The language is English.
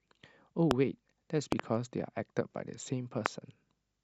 oh wait that's because they're acted by the same person